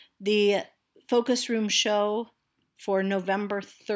The focus room show for November 3rd